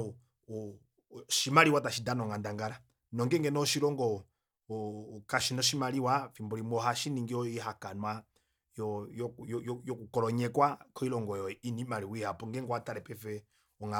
o- o- oshimaliwa tashi dana onghandangala nongeenge nee oshilongo kashina oshimaliwa efimbo limwe ohashiningi oihakanwa yo- yo yoku kolonyekwa koilongo oyo ina oimaliwa ihapu ngeenge owatale paife onghalo